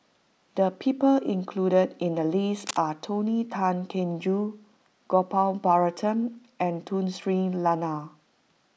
the people included in the list are Tony Tan Keng Joo Gopal Baratham and Tun Sri Lanang